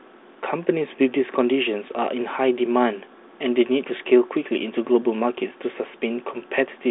companies with these conditions are in high demand and they need to scale quickly into global markets to sustain competitiveness